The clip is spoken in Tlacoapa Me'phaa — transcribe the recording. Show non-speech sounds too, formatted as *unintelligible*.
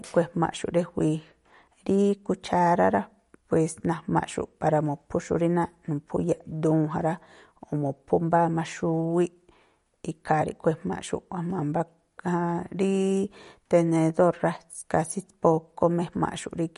ríꞌkhui̱ ejmaꞌxu̱ꞌ rí e̱jui̱i. Rí kuchárá rá, pues najma̱ꞌxu̱ꞌ para mu̱phú xú rí náa̱ mu̱phú yaꞌduun ja rá, o̱ mu̱phú mbá maxúwíꞌ, ikhaa ríꞌkhui̱ ejmaꞌxu̱ꞌ. *unintelligible* Rí tenedór rá, kásí pókó má ejmaꞌxu̱ꞌ rí